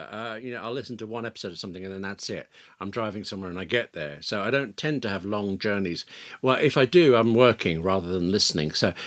Uh, you know, I'll listen to one episode of something and then that's it. I'm driving somewhere and I get there. So I don't tend to have long journeys. Well, if I do, I'm working rather than listening. So